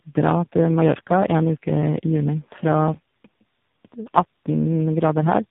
dra til Mallorca én uke i juni, fra atten grader her